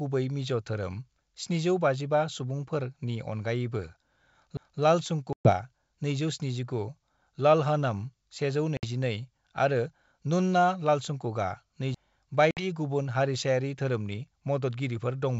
गुबै मिज' धोरोम (755 सुबुंफोर)नि अनगायैबो , लालचुंगकुआ (279), लल्हनम (122), आरो नुन्ना लालचुंगकुआ बायदि गुबुन हारिसायारि धोरोमनि मददगिरिफोर